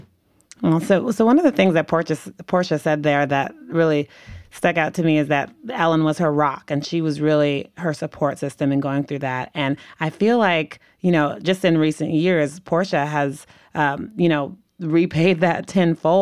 Well, so so one of the things that Portia Portia said there that really stuck out to me is that Ellen was her rock and she was really her support system in going through that. And I feel like you know just in recent years, Portia has um, you know repaid that tenfold.